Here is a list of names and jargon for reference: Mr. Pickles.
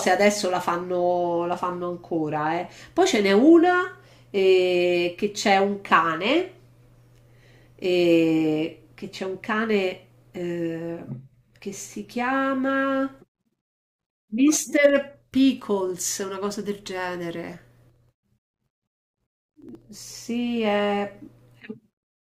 se adesso la fanno, la fanno ancora, eh. Poi ce n'è una eh, che c'è un cane, eh, che c'è un cane eh, che si chiama... Mr. Pickles, una cosa del genere. Sì, è... è-